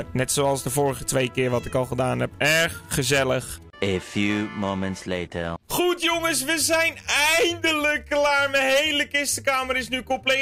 Net zoals de vorige twee keer wat ik al gedaan heb. Erg gezellig. A few moments later. Goed jongens, we zijn eindelijk klaar. Mijn hele kistenkamer is nu compleet